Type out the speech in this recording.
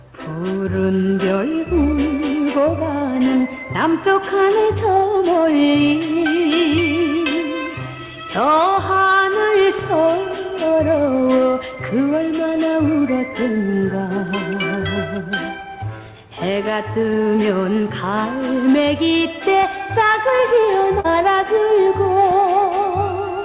푸른 별 울고 가는 남쪽 하늘 저 멀리 저 하늘 서러워 그 얼마나 울었던가 해가 뜨면 갈매기 때 짝을 지어 날아들고